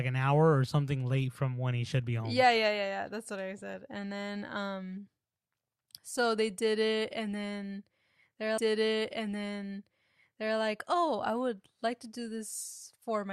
an hour or something late from when he should be home. Yeah, yeah, yeah, yeah. That's what I said. And then, um, so they did it, and then they're like, "Oh, I would like to do this for my